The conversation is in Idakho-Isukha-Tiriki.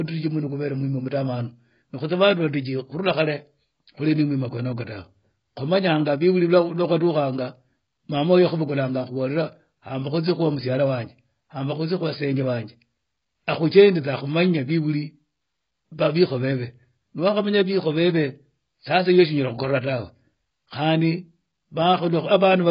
mudiriji mwne humu khuli mudamanu ns khunye bandu badiriji khurula khare khuli no mwima khwene yegwo tawe kwamanyanga biburi lwa khwadukhanga mama wobo yakhubolanga hamaba khutsie wa musiala wange hamba khutsie khu wa senje wange na akhutsua akhumanye biburi biko bebe ni wakhamanya biko bebe sasa uyala khukhora tawe khandi abandu